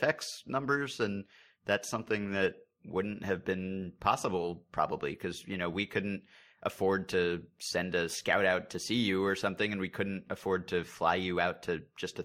FX numbers. And that's something that wouldn't have been possible probably because, you know, we couldn't afford to send a scout out to see you or something. And we couldn't afford to fly you out to just to